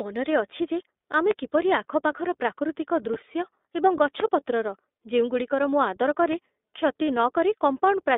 ମନରେ ଅଛି ଯେ ଆମେ କିପରି ଆଖପାଖର ପ୍ରାକୃତିକ ଦୃଶ୍ୟ ଏବଂ ଗଛପତ୍ରର, ଯେଉଁଗୁଡ଼ିକର ମୁଁ ଆଦର କରେ, କ୍ଷତି ନକରି କମ୍ପାଉଣ୍ଡ୍